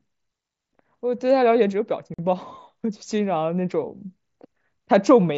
我对他了解只有表情包，我就欣赏那种他皱眉